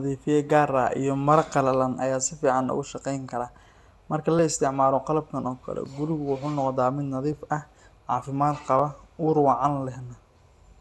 nadifiya gaar ah iyo mara qalalan aya sifican logushageyn kara, marki laisticmalo qalabkan oo kale guriga wuxu nogda mid nadif ah oo cafimad qawaa, ur wacan leh,